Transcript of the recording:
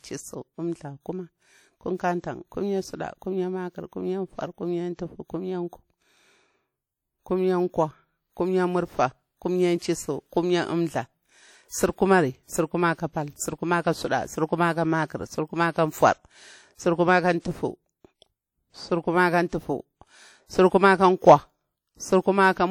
nchisiu, umthla kuma. Kunkah ntan, luimiya suɗa, ƙumiya makar, kumiya nfur kumiya ntufu, kurmiya nkwah, kumiya nkwah, kumiya nrfa, kumya nchisiu, kumiya umthlah, tsikumari. Sirkuma ka pal, sirkuma ka sudah, sirkuma ka maƙar, sirkumar ka nfur, silkumar ka ntufu, sirkumar ka ntufu, sirkumar ka nkwah, sirkuma ka